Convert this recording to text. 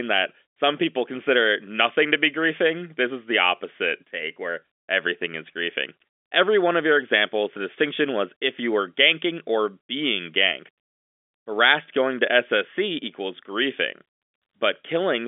that some people consider nothing to be griefing. This is the opposite take where everything is griefing. Every one of your examples, the distinction was if you were ganking or being ganked. Harassed going to SSC equals griefing. But killing